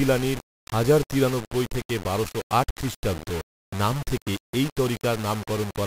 গিলানীর হাজার তিরানব্বই থেকে বারোশো আট খ্রিষ্টাব্দ, নাম থেকে এই তরিকার নামকরণ করা